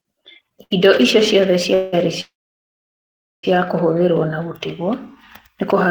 Indo icio ciothe ciarĩ cia kũhũthĩrũo na gũtigwo nĩ